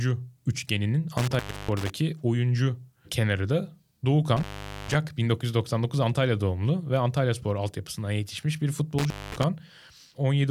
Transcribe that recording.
üçgeninin Spor'daki oyuncu kenarı da Doğukan. Ocak 1999 Antalya doğumlu ve Antalya Spor altyapısına yetişmiş bir futbolcu Doğukan.